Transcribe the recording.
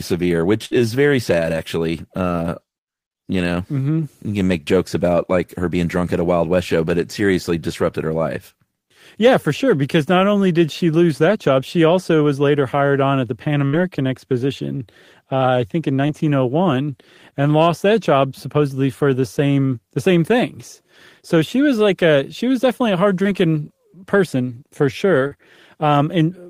severe, which is very sad, actually. Uh, you know, mm-hmm. you can make jokes about like her being drunk at a Wild West show, but it seriously disrupted her life. Yeah, for sure. Because not only did she lose that job, she also was later hired on at the Pan American Exposition, uh, I think in 1901, and lost that job supposedly for the same the same things. So she was like a she was definitely a hard drinking person for sure. Um, and